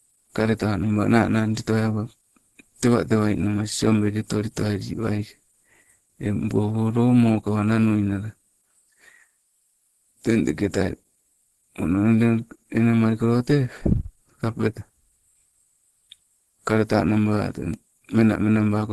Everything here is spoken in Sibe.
kaletanaba nananditoai awa, tewa tewa ninamas siiobeli otolitoai lii waike. Eng bowo loo mokawa nanuinala. Teng tekee tai onoli, enang malikolo tee kapeta kaletanaba menabakolo